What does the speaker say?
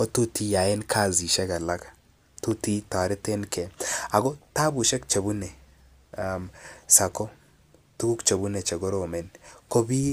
kotot iyaen kazishek alak tot itoretengee. Ako taabushek chebune Sacco chebune che koroomen ko biik